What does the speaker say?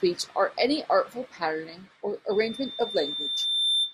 speech are any artful patterning or arrangement of language.